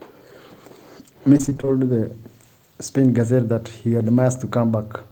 apa ninye peeshukunye neija etiaka messi engaseti oo isipania